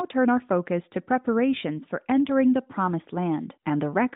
turn our focus to preparations for entering the Promised Land and the records